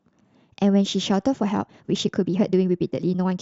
and when she shouted for help which she could be heard doing repeatedly no one